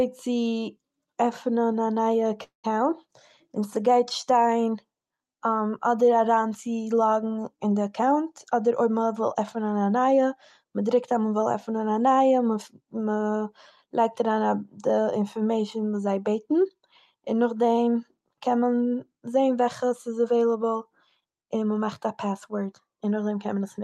צו עפענען א נייע אקאונט, און ס'גייט שטיין אדער אריינצולאגן אין די אקאונט, אדער אויב מען וויל עפענען א נייע, מ'דריקט אז מ'וויל עפענען א נייע מ- מ'לייגט אריין די אינפארמעישן וואס זיי בעטן און נאכדעם קען מען זעהן וועלכע ס'איז אוועילעבל און מען מאכט א פאסווארד, און נאכדעם קען מען עס